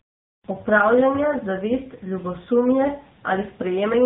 Opravljanja, zavist, ljubosumje ali sprejemanje